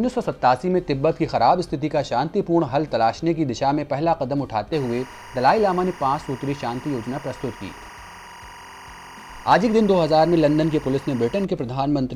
1987 में तिब्बत की खराब स्थिति का शांतिपूर्ण हल तलाशने की दिशा में पहला कदम उठाते हुए दलाई लामा ने पांच सूत्री शांति योजना प्रस्तुत की आज एक दिन 2000 में लंदन की पुलिस ने ब्रिटेन के प्रधानमंत्री